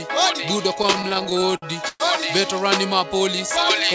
Buda kwa mlango odi. Veterani ma police.